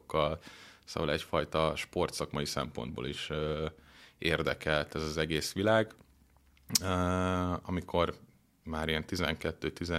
szóval egyfajta sportszakmai szempontból is érdekelt ez az egész világ. Amikor már ilyen 12-14